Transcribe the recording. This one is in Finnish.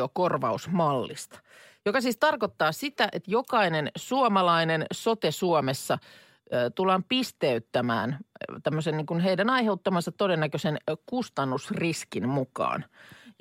kapitaatiokorvausmallista, joka siis tarkoittaa sitä, että jokainen suomalainen sote-Suomessa ää, tullaan pisteyttämään tämmöisen niin kuin heidän aiheuttamansa todennäköisen kustannusriskin mukaan –